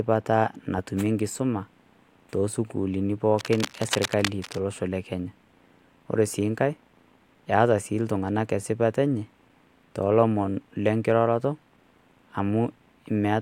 esipata natumie enkisuma, too isukulini pookin e sirkali tolosho le Kenya. Ore sii nkai, eata iltung'ana esipata enye, toolomon lenkiroroto amu meatai